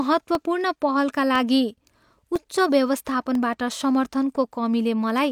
महत्त्वपूर्ण पहलका लागि उच्च व्यवस्थापनबाट समर्थनको कमीले मलाई